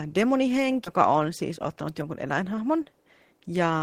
demonihenki, on siis ottanut jonkun eläinhahmon, ja